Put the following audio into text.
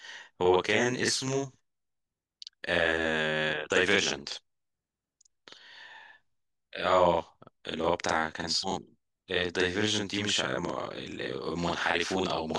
هو كان اسمه دايفيرجنت اه اللي هو بتاع كان اسمه الدايفرجنت دي مش ع- م- ال- منحرفون او